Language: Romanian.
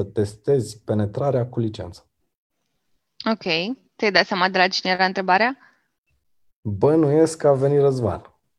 testezi penetrarea cu licență. Ok. Te-ai dat seama de la cine era întrebarea? Bănuiesc că a venit Răzvan.